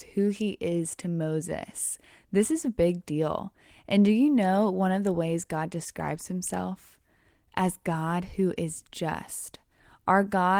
who he is to Moses. This is a big deal. And do you know one of the ways God describes himself? As God who is just. Our God,